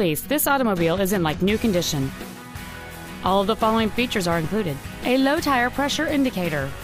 lease, this automobile is in like new condition. All of the following features are included. A low tire pressure indicator,